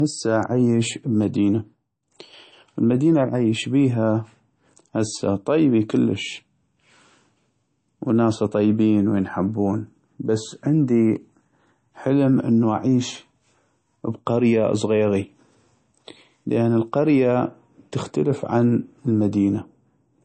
هسه عيش بمدينة ، المدينة العيش بيها هسه طيبي كلش وناسا طيبين وينحبون بس عندي حلم انو اعيش بقرية صغيغي لأن القرية تختلف عن المدينة